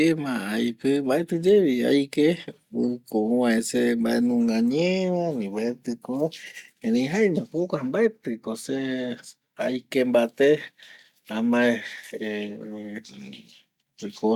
ye ma aike, ouko ovae se mbae nunga ñe va ni mbaeti ko vae erei jaeko jokua mbaeti ko se aike mbaete ame se